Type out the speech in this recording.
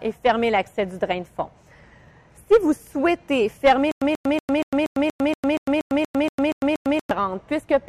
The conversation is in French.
et fermer l'accès du drain de fond. Si vous souhaitez fermer différente puisque